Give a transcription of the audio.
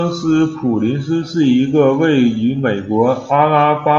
斯普林斯是一个位于美国阿拉巴